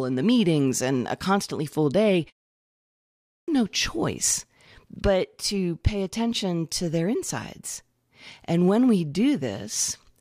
and the meetings, and a constantly full day, no choice but to pay attention to their insides. And when we do this,